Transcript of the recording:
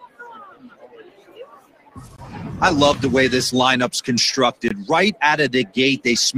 I love the way this lineup's constructed. Right out of the gate, they